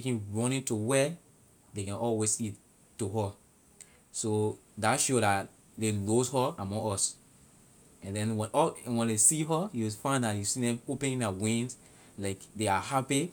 chicken running to where they can always eat to her so that show that they knows her among us and then when they see her you will find that you will see them opening their wings like they are happy